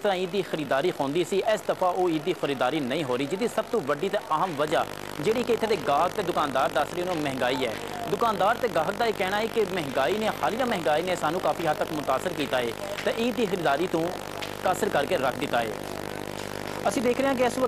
ਤਰ੍ਹਾਂ ਈਦ ਦੀ ਖਰੀਦਾਰੀ ਹੁੰਦੀ ਸੀ ਇਸ ਦਫਾ ਉਹ ਈਦ ਦੀ ਖਰੀਦਾਰੀ ਨਹੀਂ ਹੋ ਰਹੀ ਜਿਹਦੀ ਸਭ ਤੋਂ ਵੱਡੀ ਤੇ ਅਹਿਮ ਵਜ੍ਹਾ ਜਿਹੜੀ ਕਿ ਇੱਥੇ ਦੇ ਗਾਹਕ ਤੇ ਦੁਕਾਨਦਾਰ ਦੱਸ ਰਹੇ ਉਹਨਾਂ ਮਹਿੰਗਾਈ ਹੈ ਦੁਕਾਨਦਾਰ ਤੇ ਗਾਹਕ ਦਾ ਇਹ ਕਹਿਣਾ ਹੈ ਕਿ ਮਹਿੰਗਾਈ ਨੇ ਹਾਲੀਆ ਮਹਿੰਗਾਈ ਨੇ ਸਾਨੂੰ ਕਾਫੀ ਹੱਦ ਤੱਕ ਮੁਤਾਸਰ ਕੀਤਾ ਹੈ ਤੇ ਈਦ ਦੀ ਖਰੀਦਾਰੀ ਤੋਂ ਕਾਸਰ ਕਰਕੇ ਰੱਖ ਦਿੱਤਾ ਹੈ ਅਸੀਂ ਦੇਖ ਰਹੇ ਹਾਂ ਕਿ ਇਸ